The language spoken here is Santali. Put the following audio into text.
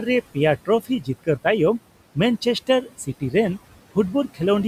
ᱨᱮ ᱓ ᱴᱨᱟᱯᱷᱤ ᱡᱤᱛᱠᱟᱹᱨ ᱛᱟᱭᱚᱢ ᱢᱮᱱᱪᱮᱥᱴᱟᱨ ᱥᱤᱴᱤ ᱨᱮᱱ ᱯᱷᱩᱴᱵᱚᱞ ᱠᱷᱮᱞᱳᱰᱤᱭᱟᱹ